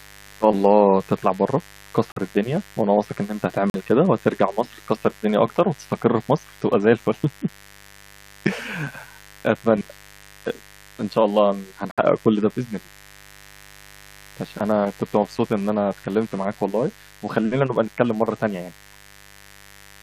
ان شاء الله تطلع بره تكسر الدنيا وانا واثق ان انت هتعمل كده وهترجع مصر تكسر الدنيا اكتر وتستقر في مصر تبقى زي الفل اتمنى ان شاء الله هنحقق كل ده باذن الله ماشي، انا كنت مبسوط ان انا اتكلمت معاك والله وخلينا نبقى نتكلم مره تانية يعني